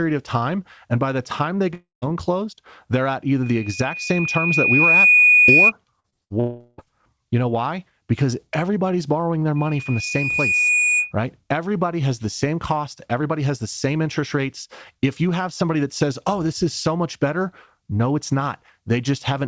of time. And by the time they get loan closed, they're at either the exact same terms that we were at or worse. You know why? Because everybody's borrowing their money from the same place, right? Everybody has the same cost. Everybody has the same interest rates. If you have somebody that says, oh, this is so much better, no, it's not. They just haven't